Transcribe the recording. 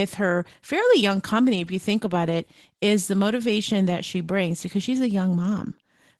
her fairly young company, if you think about it, is the motivation that she brings because she's a young mom.